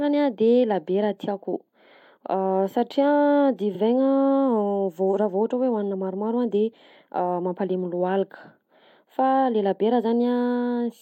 alongany de labiera tiako, satria divaigna vao raha vao ohatra hoe hohanina maromaro a de mampalemy lohalika, fa le labiera zany a sy